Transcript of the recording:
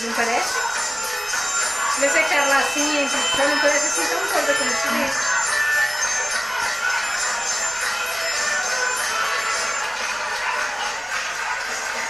Não parece? Mas é que ela assim, não parece assim tão coisa como se diz.